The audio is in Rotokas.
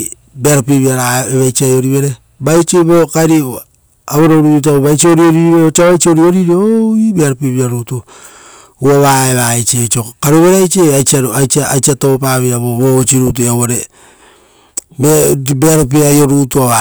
vearopievira raga evaisi aiorivere. Vaisi vo kaeri auero rutu vaisi oriori rivere vosa vaisi oriori rii ouii vearopievira rutu. Uva va eva eisi, oisio karuveraisi aisia. Aisia tovopaveira voo vuvuisi rutu ia uvare, vearopie aio rutua vaa